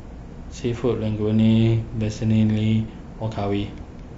Seafood Linguine Vermicelli Okayu